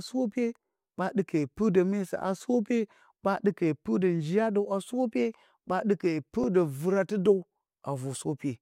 soope ba ɗɨkə hye pɨr də mesa a soope ɓa dɨkə hye pɨr də njiyadəw a soope ɓa ɗɨkə hye pɨr də vəratɨdəwa vər soope